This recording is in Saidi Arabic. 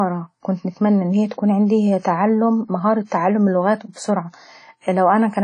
مهارة نتمنى تكون عيندي هي تعلم مهارة تعلم اللغات ابسرعة لان انا لو كان